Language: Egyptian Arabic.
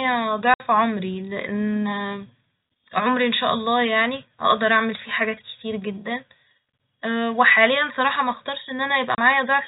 معايا ضعف عمري لان عمري ان شاء الله يعني اقدر اعمل فيه حاجات كتير جدا وحاليا صراحة مختارش ان انا يبقى معايا ضعف